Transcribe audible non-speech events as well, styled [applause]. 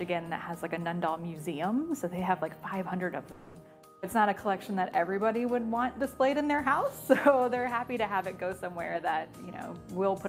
Michigan that has like a nun doll museum, so they have like 500 of It's not a collection that everybody would want displayed in their house, [laughs] so they're happy to have it go somewhere that, you know, will put